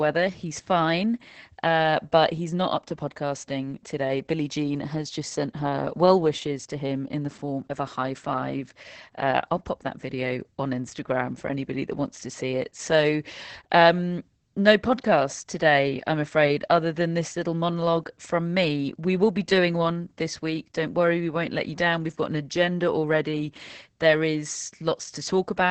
weather. He's fine, uh, but he's not up to podcasting today. Billie Jean has just sent her well wishes to him in the form of a high five. Uh, I'll pop that video on Instagram for anybody that wants to see it. So, um, no podcast today, I'm afraid, other than this little monologue from me. We will be doing one this week. Don't worry, we won't let you down. We've got an agenda already. There is lots to talk about.